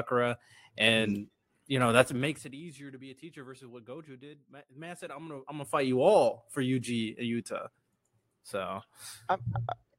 Sakura. And you know, that makes it easier to be a teacher versus what Gojo did. Man said, I'm gonna I'm gonna fight you all for Yuji and Yuta. So I,